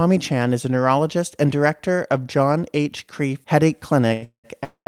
Tommy Chan is a neurologist and director of John H. Kreeft Headache Clinic